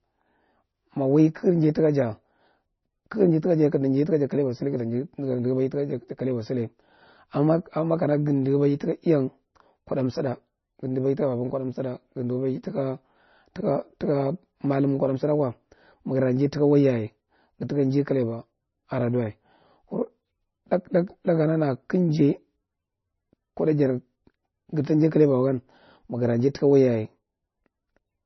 Ma wai kig njai taka ja, kag njai taka ja, gada njai taka ja kalaiba sulai, garta nddhabajad taka ja kalaiba sulai. Amma, amama kana gan dahobais taka iyan kaɗa inside, gan ndahabaji taka babang kuɗa insuɗa, gandahabaji taka taka taka malumnga kuɗa insiɗa kwa, magarra njai taka wai yaye, ga taka ji kalaba adaduwa, kur, ɗakana nara ktg njai, kuɗa jar, garta njai kaleba wa gan magarra njai taka wai yaye….